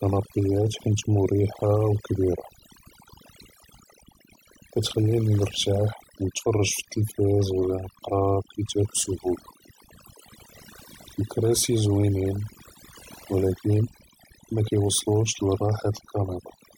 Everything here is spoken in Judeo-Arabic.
אֶלְכַּנַאבִּיַאת חִית מְרִיחִה וְכְבִּירָה, כַּתְחַלִינִי נְרְתַّاح וְנְתְפַרַּג פִּיתְלֶפַּאז וְלָא נְקְרָא כִּתּאב בְּסְהוּלָה, אֶלְכְּרָאסִי זְוִינִין וְלָקִין מַקְיוֹסְלוּש לֶלְרַاحַה דִּיַאל אֶלְכַּנַאבִּי.